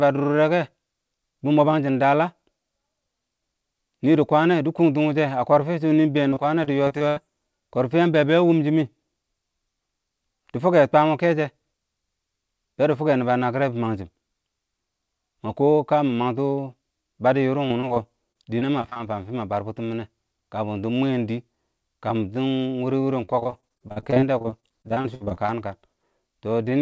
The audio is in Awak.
dʊr dʊrdʊkɛ, bɪ məghənshɪn dwələ, nɪdɪ kwənɛ dɪ kʊntʊn wushɛ, kɔrfɪn ɪng shʊ wɛ nɪ bɛɛn dɪ kwən nɛ dɪ yɔtɛ-yɔwɛ, kɔrfɪ ɪng yəmbə bɛ ə wʊmshɪ nɪ, dɪ fʊkɛ twəən kɛshɛ, bɛdɪ fʊkɛ nɪ bə ə nəkɪr bɛ bɪ məngshɪm mʊ kɔɔ kəmɪ məngtɔ bədɔ yɪrɪn wɪnɪkɔ dɪnɛng mə fəm-fəm fɪ mə bər bʊtʊmɪn yɛ kə bʊndɪɪng mwɛ dɪ kə mɪ dʊʊm wɪrɪn wɪrɪn kɔkɔ bə kɛɛn dɛ kɔ dəən shʊ bə kəəm-kəəm tɔ dɪ nɪ